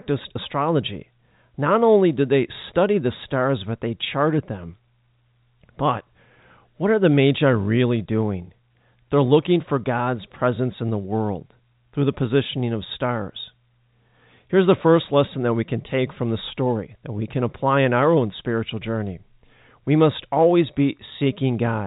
astrology. Not only did they study the stars, but they charted them. But what are the Magi really doing? They're looking for God's presence in the world through the positioning of stars. Here's the first lesson that we can take from the story that we can apply in our own spiritual journey. We must always be seeking God